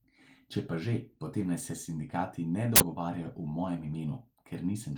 Če pa že, potem naj se sindikati ne dogovarjajo v mojem imenu, ker nisem